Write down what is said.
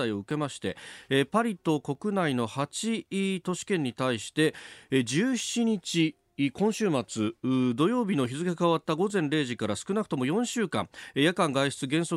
大を受けまして、えパリと国内の8都市圏に対して、え17日、今週末土曜日の日付変わった午前0時から少なくとも4週間夜間外出原則